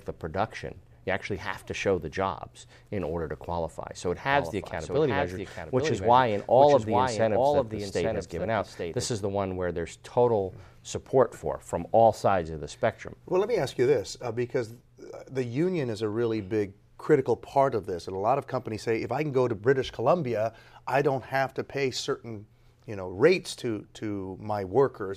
the production you actually have to show the jobs in order to qualify. So it has the accountability measures, which is why in all of the incentives that the state has given out, this is the one where there's total support for from all sides of the spectrum. Well, let me ask you this, uh, because the union is a really big critical part of this. And a lot of companies say, if I can go to British Columbia, I don't have to pay certain you know, rates to to my workers,